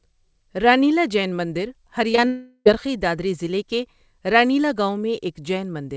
رانیلا جین مندر ہریانہ چرخی دادری ضلع کے رانیلا گاؤں میں ایک جین مندر